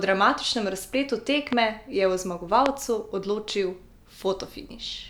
dramatičnem razpletu tekme je o zmagovalcu odločil fotofiniš.